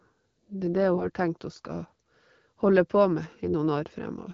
Det er det hun har tenkt hun skal holde på med i noen år fremover.